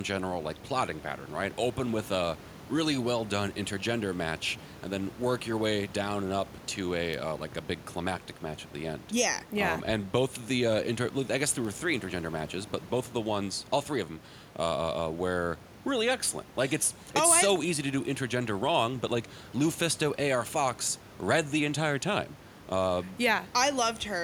general like plotting pattern, right? Open with a really well done intergender match, and then work your way down and up to a uh, like a big climactic match at the end. Yeah, um, yeah. Um, and both of the uh, inter, I guess there were three intergender matches, but both of the ones, all three of them, uh, uh, uh were really excellent. Like it's it's oh, so I... easy to do intergender wrong, but like Lufisto, A.R. Fox read the entire time. Uh, yeah, I loved her.